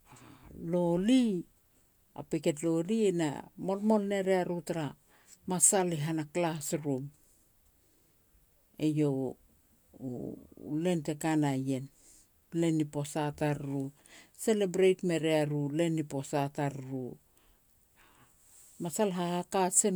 loli, a packet loli na molmol ne ria ru tara masal han a classroom. Eiau u-u len te ka na ien, len ni posa tariru, celebrate mea ria ru len ni posa tariru. Masal hahakajen